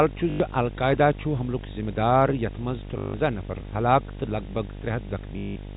چھُ القاعدہ چھُ حملُک ذِمہٕ دار یَتھ منٛز تُرونَزہَ نفر ہَلاک تہٕ لَگ بَگ ترے ہَتھ زخمی